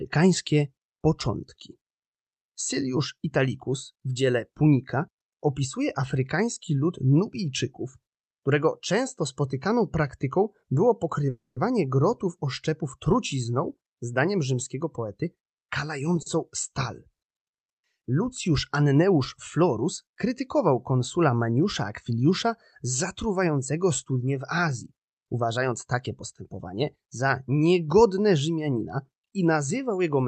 Afrykańskie początki. Syliusz Italicus w dziele Punika opisuje afrykański lud Nubijczyków którego często spotykaną praktyką było pokrywanie grotów oszczepów trucizną, zdaniem rzymskiego poety, kalającą stal. Lucjusz Anneusz Florus krytykował konsula Maniusza Akwiliusza zatruwającego studnie w Azji, uważając takie postępowanie za niegodne Rzymianina i nazywał jego